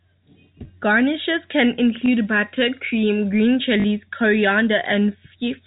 Garnishes can include butter, cream, green chillies, coriander, and